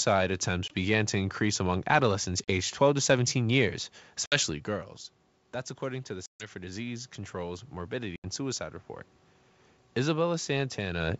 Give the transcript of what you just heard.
attempts began to increase among adolescents aged 12 to 17 years, especially girls. That's according to the for Disease Control's Morbidity and Suicide Report. Isabella Santana